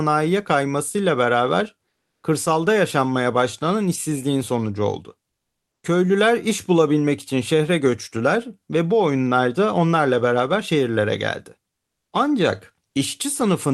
sanayiye kaymasıyla beraber kırsalda yaşanmaya başlanan işsizliğin sonucu oldu. Köylüler iş bulabilmek için şehre göçtüler ve bu oyunlarda onlarla beraber şehirlere geldi. Ancak işçi sınıfını